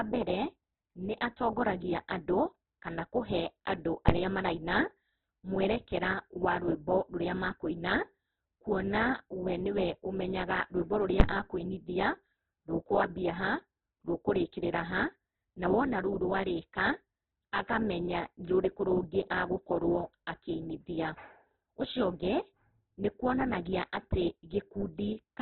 mbere, nĩ atongoragia andũ, kana kũhe andũ arĩa maraina mwerekera wa rwĩmbo rũrĩa makũina, kuona we nĩwe ũmenyaga rwĩmbo rũrĩa akũinithia, rũkwambia ha, rũkũrĩkĩrĩra ha, na wona rũu rwarĩka, akamenya rũrĩkũ rũngĩ agũkorwo akĩinithia, ũcio ũngĩ nĩkwonanagia atĩ gĩkundi,